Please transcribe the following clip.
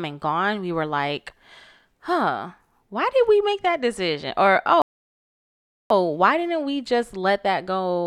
and gone, we were like, huh, why did we make that decision? Or oh, why didn't we just let that go